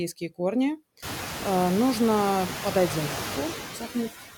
еврейские корни. А, нужно подать заявку в Сахнут,